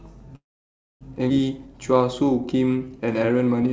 Eng Kee Chua Soo Khim and Aaron Maniam